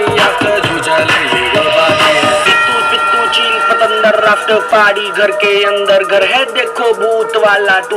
after घर के अंदर घर है देखो भूत वाला